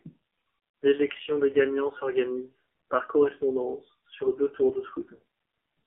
L'élection des gagnants s'organise, par correspondance, sur deux tours de scrutin.